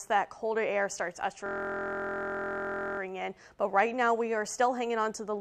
that colder air starts ushering in. But right now we are still hanging on to the